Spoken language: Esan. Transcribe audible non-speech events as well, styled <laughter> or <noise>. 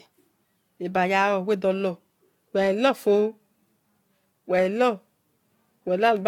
abe yaowedule welofio <hesitation> weilo